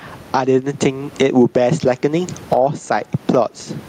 I didn't think it would bear slackening or side plots